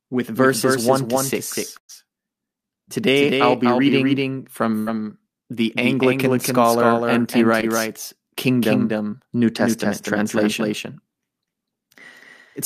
with verses 1 to 6. Today I'll be reading from the Anglican scholar N.T. Wright's Kingdom New Testament translation. It's